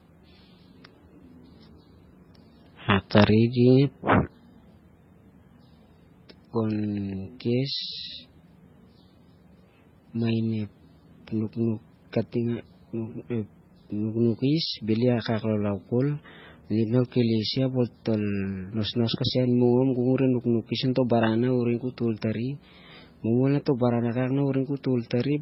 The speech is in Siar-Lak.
Ah- tari ep nunuk is bhel iwakak laulau khol, inos nah ol keles i- ap ol nos kasai arimung, gong u- reh nuk pas toh baran uring nah u- tol tari bhel iwakak, mah ol nuknuk ap ol